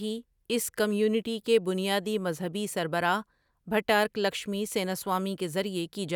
اس community کے بنیادی مذہبی سربراہ بھٹارک لکشمی سینا سوامی کے ذریعے کی